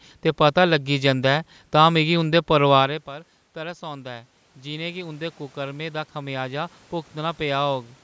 ते पता लग्गी जंदा ऐ, तां मिगी उंʼदे परोआरै पर तरस औंदा ऐ जिʼनें गी उंʼदे कुकर्में दा खमेयाजा भुगतना पेआ होग।